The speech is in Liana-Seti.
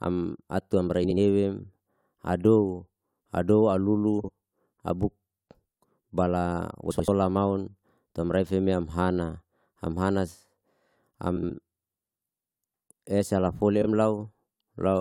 am atu am rai newem, ado alulu abuk bala waisola maun tum refime am hana. Am hanas esa lafolem lau